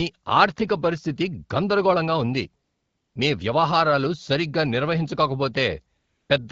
ఆర్థిక పరిస్థితి గందరగోళంగా ఉంది! మీ వ్యవహారాలు సరిగ్గా నిర్వహించుకోకపోతే పెద్ద